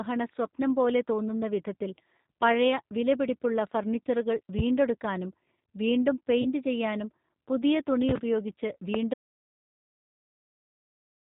സ്വപ്നം പോലെ തോന്നുന്ന വിധത്തില്‍ പഴയ വിലപിടിപ്പുള്ള ഫര്‍ണിച്ചറുകള്‍ വീണ്ടെടുക്കാനും വീണ്ടും പെയിൻ്റ് ചെയ്യാനും പുതിയ തുണി ഉപയോഗിച്ച് വീണ്ടും